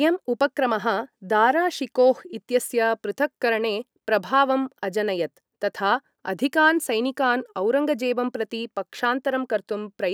अयम् उपक्रमः दारा शिकोह् इत्यस्य पृथक्करणे प्रभावम् अजनयत्, तथा अधिकान् सैनिकान् औरङ्गजेबं प्रति पक्षान्तरं कर्तुं